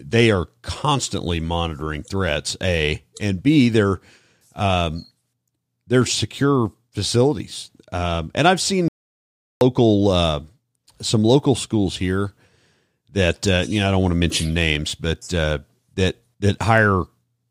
they, are constantly monitoring threats. A and B, they're um, they're secure facilities. Um, and I've seen local uh, some local schools here that uh, you know I don't want to mention names, but uh, that that hire